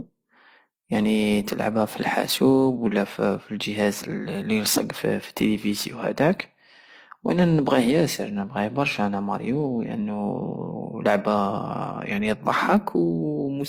يعني تلعبها فالحاسوب ولا فالجهاز الي يلصق فالتليفيزيو هداكوأنا نبغيه ياسر نبغيه برشى هدا ماريو لأنو لعبة يعني ضحك ومسلية